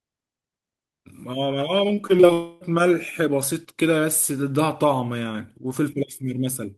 آه، آه، ممكن لو ملح بسيط كده بس تديها طعم يعني وفلفل اسمر مثلا